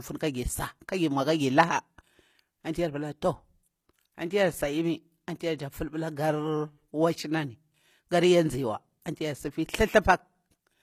nfuni kajir sah kagir nmwe kajir luha. Anti yar pala tuh, anti yar sah imi ati yarjir ful blah gar wacimani kar ya nziwa anti yar sifiya twathlapak.